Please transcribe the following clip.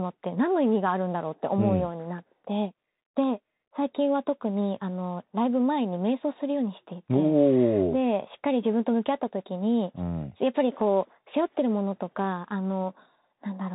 のって何の意味があるんだろうって思うようになって、うん、で最近は特にあのライブ前に瞑想するようにしていてでしっかり自分と向き合った時に、うん、やっぱりこう背負ってるものとかあのなんだ